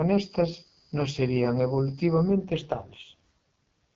honestas, no serían evolutivamente estables.